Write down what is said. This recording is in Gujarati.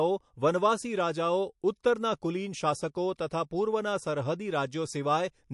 વનવાસી રાજાઓ ઉત્તરના કુલીન શાસકો તથા પૂર્વના સરહદી રાજ્યો સિવાય